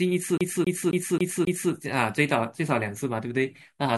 进一次啊，最少最少两次吧，对不对？那它